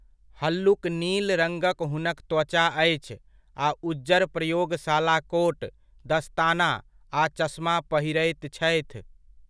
हल्लुक नील रङगक हुनक त्वचा अछि आ उज्जर प्रयोगशाला कोट, दस्ताना, आ चश्मा पहिरैत छथि।